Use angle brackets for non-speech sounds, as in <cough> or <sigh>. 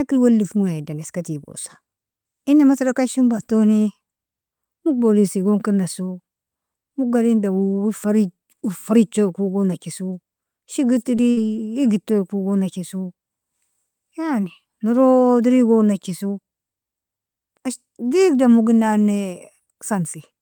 walefmo idan iska tigosa, ina masira kshombatoni mog bolisi gon kennaso mog gadin daower farij uorfarijko gon najeso shigirti digdtoko gon najeso, yani narodri gon najeso <hesitation> digda mognane sanfie.